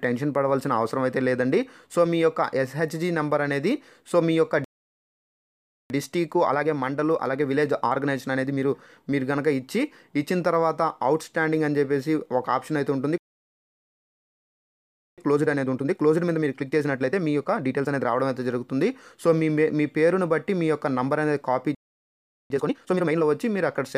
tension పడవలసిన అవసరం అయితే లేదండి సో మీ యొక్క ఎస్హెచ్జి నెంబర్ అనేది సో మీ యొక్క డిస్టిక్ అలాగే మండలు అలాగే విలేజ్ ఆర్గనైజేషన్ అనేది మీరు మీరు కనుక ఇచ్చి ఇచ్చిన తర్వాత అవుట్ స్టాండింగ్ అని చెప్పేసి ఒక ఆప్షన్ అయితే ఉంటుంది క్లోజ్డ్ అనేది ఉంటుంది క్లోజ్డ్ మీద మీరు క్లిక్ చేసినట్లయితే మీ యొక్క డీటెయిల్స్ అనేది రావడం అయితే జరుగుతుంది సో మీ మీ పేరును బట్టి మీ యొక్క నంబర్ అనేది కాపీ చేసి చేసుకొని సో మీరు మెయిన్లో వచ్చి మీరు అక్కడ